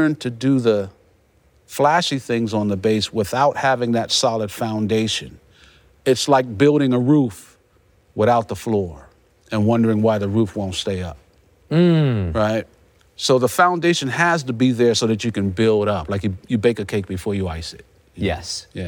to do the flashy things on the base without having that solid foundation. It's like building a roof without the floor and wondering why the roof won't stay up. Mm. Right? So the foundation has to be there so that you can build up, like you, you bake a cake before you ice it. You yes. Know?